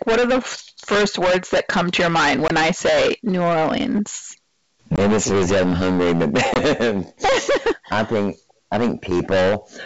what are the f- first words that come to your mind when I say New Orleans? Maybe it's because I'm hungry, but I think I think people,